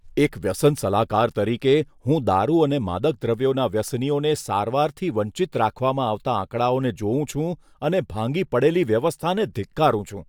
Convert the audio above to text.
એક વ્યસન સલાહકાર તરીકે, હું દારૂ અને માદક દ્રવ્યોના વ્યસનીઓને સારવારથી વંચિત રાખવામાં આવતા આંકડાઓને જોઉં છું અને ભાંગી પડેલી વ્યવસ્થાને ધિક્કારું છું.